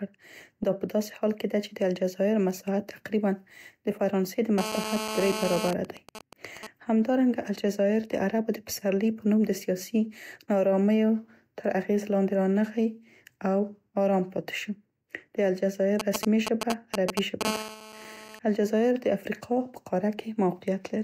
کړ، دا په داسې حال کې ده چې د الجزایر مساحت ت قریباً د فرانسې د مساحت دری برابره دی. همدارنګه الجزایر د عربو د پسرلي په نوم د سیاسي ناارامیو تر اغیز لاندې رانغی او ارام پاتې شو. د الجزایر رسمي ژبه عربي ژبه ده. الجزایر د افریقا په قاره کې موقعیت